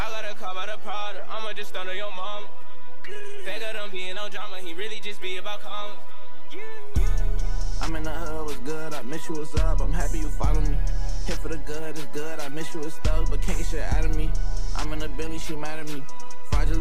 I got a cop out of Prada. I'ma just thunder your mom. Fake of them being no drama. He really just be about commas. I'm in the hood, was good. I miss you, what's up? I'm happy you follow me. Here for the good, it's good. I miss you, it's stuff, but can't get shit out of me. I'm in the Bentley, she mad at me. Fraudulent